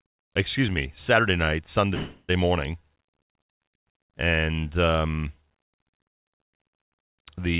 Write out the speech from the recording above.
Excuse me, Saturday night, Sunday morning, and um,